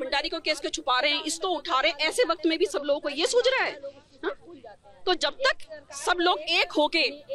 भंडारी को केस को छुपा रहे हैं इस तो उठा रहे हैं ऐसे वक्त में भी सब लोगों को ये सूझ रहा है हा? तो जब तक सब लोग एक होके